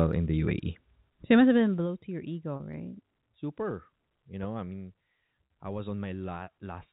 well in the UAE. So it must have been blow to your ego, right? Super. You know, I mean, I was on my la- last